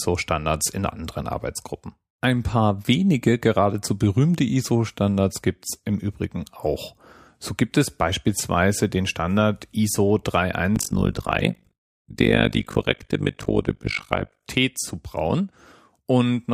ISO-Standards in anderen Arbeitsgruppen. Ein paar wenige, geradezu berühmte ISO-Standards gibt's im Übrigen auch. So gibt es beispielsweise den Standard ISO 3103, der die korrekte Methode beschreibt, Tee zu brauen und